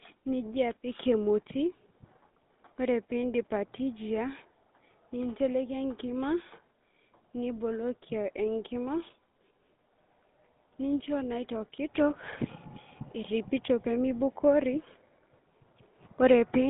nijia apik emoti ore pindio atijia ninteleki enkima niboloki enkima nincho na itokitok iripito pemeibukori ore